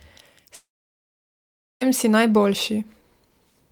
tem si najboljši ...